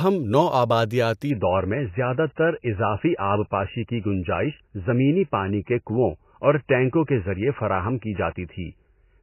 نوآبادیاتی دور میں زیادہ تر اضافی آبپاشی کی گنجائش زمینی پانی کے کنوؤں اور ٹینکوں کے ذریعے فراہم کی جاتی تھی،